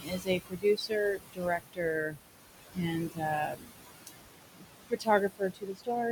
is a producer, director, and uh, photographer to the stars,